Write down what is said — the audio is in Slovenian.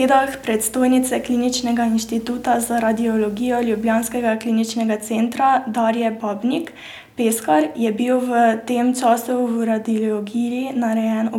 predstojnice kliničnega inštituta za radiologijo ljubljanskega kliničnega centra Darje Babnik Peskar je bil v tem času v radiologiji narejen